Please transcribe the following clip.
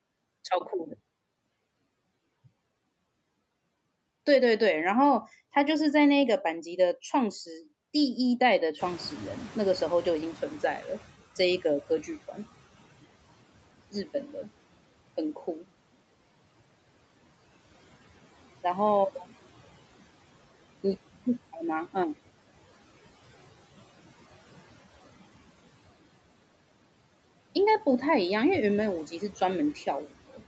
超酷的。对对对，然后他就是在那个板吉的创始第一代的创始人，那个时候就已经存在了这一个歌剧团，日本的，很酷。然后你会猜吗？嗯，应该不太一样，因为原本舞集是专门跳舞的，